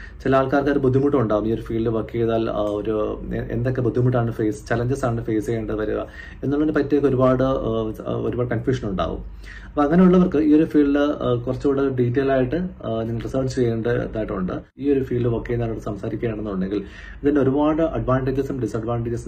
ചില ആൾക്കാർക്ക് ഒരു ബുദ്ധിമുട്ടുണ്ടാകും ഈ ഒരു ഫീൽഡ് വർക്ക് ചെയ്താൽ ഒരു എന്തൊക്കെ ബുദ്ധിമുട്ടാണ് ഫേസ് ചലഞ്ചസ് ആണ് ഫേസ് ചെയ്യേണ്ടത് വരിക എന്നുള്ളതിനെ പറ്റിയൊക്കെ ഒരുപാട് ഒരുപാട് കൺഫ്യൂഷൻ ഉണ്ടാവും അപ്പൊ അങ്ങനെയുള്ളവർക്ക് ഈ ഒരു ഫീൽഡിൽ കുറച്ചുകൂടെ ഡീറ്റെയിൽ ആയിട്ട് നിങ്ങൾ റിസർച്ച് ചെയ്യേണ്ടതായിട്ടുണ്ട് ഈ ഒരു ഫീൽഡ് വർക്ക് ചെയ്യുന്നതിനോട് സംസാരിക്കുകയാണെന്നുണ്ടെങ്കിൽ ഇതിന്റെ ഒരുപാട് അഡ്വാൻസ് അഡ്വാൻറ്റേജസും ഡിസഡ്വാൻറ്റേജസും